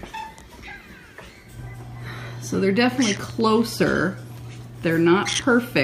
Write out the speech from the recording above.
So they're definitely closer. They're not perfect,